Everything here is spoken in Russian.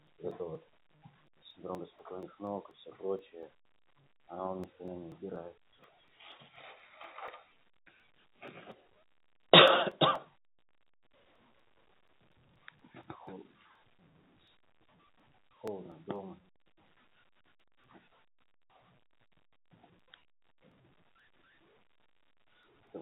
это вот синдром беспокойных ног и все прочее. А он ни хрена не убирает. холодно. Холодно дома.